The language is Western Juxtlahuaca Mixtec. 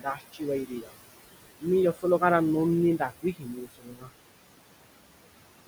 sintachivairi ra mi yoso loo kaara nuni ntaa kuiji mi yoso looka,